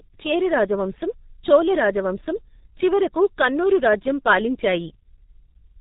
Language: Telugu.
చేర రాజవంశం, చోళ రాజవంశం, చివరకు కన్నూరు రాజ్యం పాలించాయి.